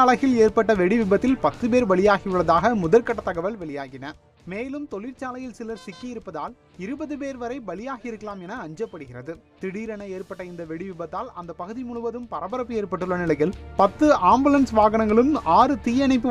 அலகில் ஏற்பட்ட வெடி விபத்தில் பத்து பேர் பலியாகியுள்ளதாக முதற்கட்ட தகவல் வெளியாகின மேலும் தொழிற்சாலையில் சிலர் சிக்கியிருப்பதால் இருபது பேர் வரை பலியாகியிருக்கலாம் என அஞ்சப்படுகிறது திடீரென ஏற்பட்ட இந்த வெடி விபத்தால் அந்த பகுதி முழுவதும் பரபரப்பு ஏற்பட்டுள்ள நிலையில் பத்து ஆம்புலன்ஸ் வாகனங்களும் ஆறு தீயணைப்பு